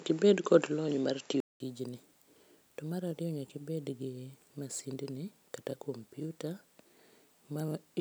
ibed kod lony mar tiyo tijni to mar ariyo nyaka ibed gi masind ni kata kompyuta ma